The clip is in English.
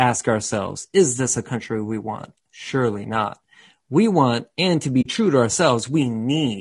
ask ourselves is this a country we want? Surely not. We want, and to be true to ourselves, we need